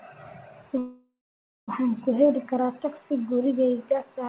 Waxaan ku heli karaa taksi gurigayga